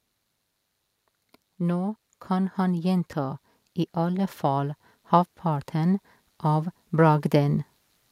Nå kan han gjenta i alle fall halvparten av bragden.